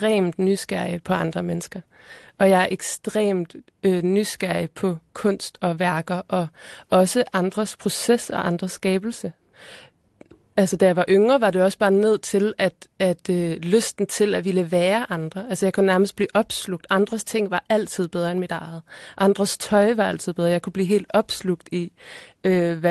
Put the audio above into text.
nysgerrig på andre mennesker. Og jeg er ekstremt øh, nysgerrig på kunst og værker, og også andres proces og andres skabelse. Altså, da jeg var yngre, var det også bare ned til, at, at øh, lysten til at ville være andre. Altså, jeg kunne nærmest blive opslugt. Andres ting var altid bedre end mit eget. Andres tøj var altid bedre. Jeg kunne blive helt opslugt i, øh,